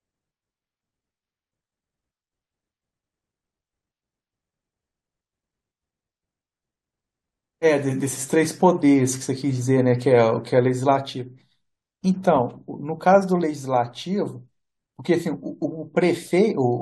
É, de- desses três poderes que você quis dizer, né, que é o que é legislativo. Então, no caso do legislativo, Porque assim, o, o prefeito,